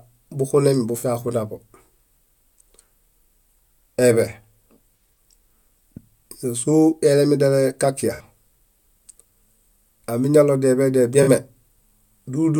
bukunemi bufia axunaḃo. Eḃe ñáso yelemi diale ġakia, amiñalo deḃedi ediame dúli